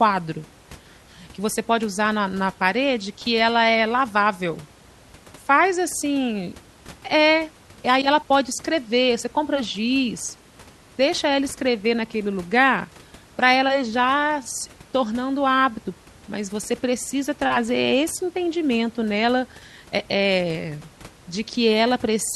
quadro, que você pode usar na, na parede, que ela é lavável. Faz assim, é. E aí ela pode escrever, você compra giz, deixa ela escrever naquele lugar para ela já se tornando hábito. Mas você precisa trazer esse entendimento nela, é, é, de que ela